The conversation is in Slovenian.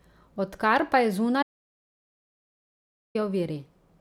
Odkar pa je zunaj, trdijo viri.